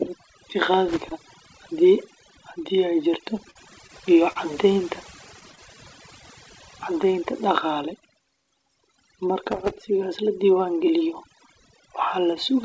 martiqaadka haddii jirto, iyo caddeynta dhaqaale. Marka codsiga la diiwaangeliyo, waxaa la